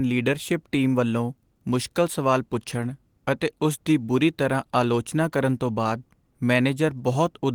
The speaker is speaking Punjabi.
ਲੀਡਰਸ਼ਿਪ ਟੀਮ ਵੱਲੋਂ ਮੁਸ਼ਕਲ ਸਵਾਲ ਪੁੱਛਣ ਅਤੇ ਉਸ ਦੀ ਬੁਰੀ ਤਰ੍ਹਾਂ ਆਲੋਚਨਾ ਕਰਨ ਤੋਂ ਬਾਅਦ ਮੈਨੇਜਰ ਬਹੁਤ